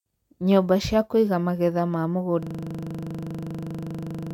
nyũmba cia Kũiga magetha ma mũgũnda